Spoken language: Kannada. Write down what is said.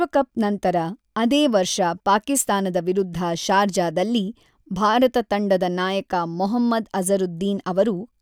ವಿಶ್ವಕಪ್ ನಂತರ, ಅದೇ ವರ್ಷ ಪಾಕಿಸ್ತಾನದ ವಿರುದ್ಧ ಶಾರ್ಜಾದಲ್ಲಿ, ಭಾರತ ತಂಡದ ನಾಯಕ ಮೊಹಮ್ಮದ್ ಅಜರುದ್ದೀನ್ ಅವರು